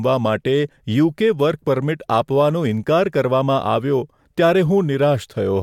રમવા માટે UK. Work permit આપવાનો ઈનકાર કરવામાં આવ્યો ત્યારે હું નિરાશ થયો